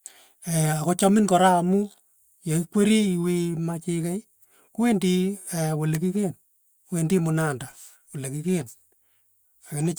akochamin kora amu yeikweri iwii imach ikei kwendi olekikeen, wendi munanda olekikeen, lakini